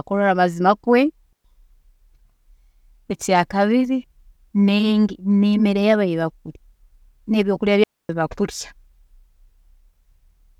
kurola mazima kwe? Ekyakabiri ne- nemere yaabo eyi bakurya, nebyokurya ebi bakurya,